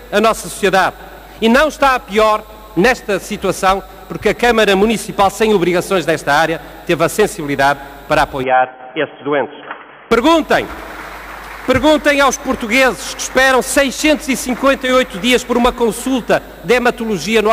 a nossa sociedade. E não está a pior nesta situação, porque a Câmara Municipal, sem obrigações desta área, teve a sensibilidade para apoiar estes doentes. Perguntem, perguntem aos portugueses que esperam 658 dias por uma consulta de hematologia no